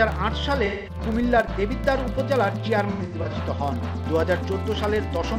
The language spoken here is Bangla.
সালে কুমিল্লার দেবিদ্দার উপজেলার চেয়ারম্যান নির্বাচিত হন দু সালের দশম